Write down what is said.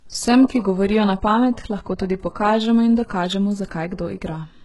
Vsem, ki govorijo na pamet, lahko tudi pokažemo in dokažemo, zakaj kdo igra.